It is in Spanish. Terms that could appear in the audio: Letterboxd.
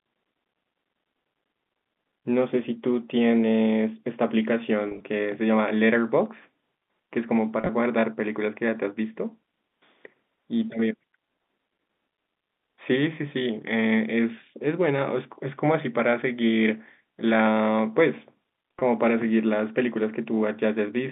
No sé si tú tienes esta aplicación que se llama Letterboxd, que es como para guardar películas que ya te has visto. Y también Sí, sí, sí, eh, es, es buena, es, es como así para seguir la, pues, como para seguir las películas que tú ya hayas